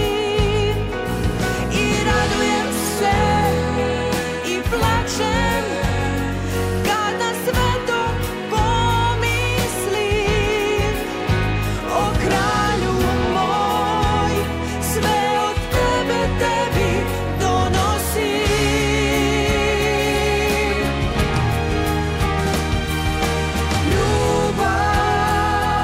shine.